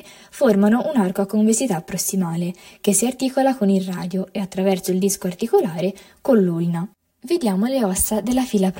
formano un arco a convessità prossimale, che si articola con il radio e attraverso il disco articolare con l'ulna. Vediamo le ossa della fila